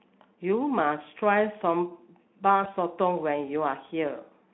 you must try Sambal Sotong when you are here